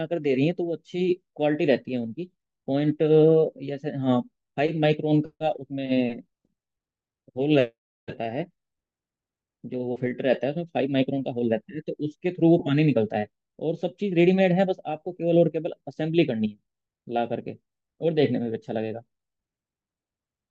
बनाकर दे रही हैं तो वो अच्छी क्वालिटी रहती है उनकी पॉइंट जैसे हाँ फाइव माइक्रोन का उसमें होल रहता है जो वो फिल्टर रहता है उसमें फाइव माइक्रोन का होल रहता है तो उसके थ्रू वो पानी निकलता है और सब चीज़ रेडीमेड है बस आपको केवल और केवल असेंबली करनी है ला करके और देखने में भी अच्छा लगेगा